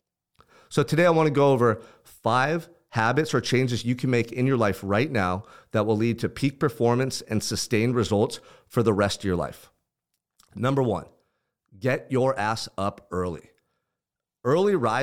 So today I want to go over five habits or changes you can make in your life right now that will lead to peak performance and sustained results for the rest of your life. Number one, get your ass up early. Early